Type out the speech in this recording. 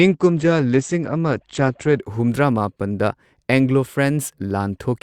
ꯏꯪ ꯀꯨꯝꯖꯥ ꯂꯤꯁꯤꯡ ꯑꯃ ꯆꯥꯇ꯭ꯔꯦꯠ ꯍꯨꯝꯗ꯭ꯔꯥ ꯃꯥꯄꯟꯗ ꯑꯦꯡꯒ꯭ꯂꯣ ꯐ꯭ꯔꯦꯟꯆ ꯂꯥꯟ ꯊꯣꯛꯈꯤ꯫